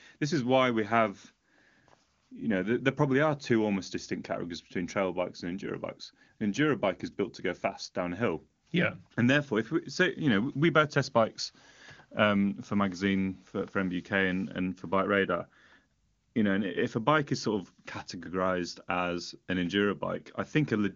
this is why we have you know th- there probably are two almost distinct categories between trail bikes and enduro bikes an enduro bike is built to go fast downhill yeah and therefore if we say you know we both test bikes um, for magazine for, for MBUK and, and for BikeRadar you know, and if a bike is sort of categorized as an enduro bike, I think a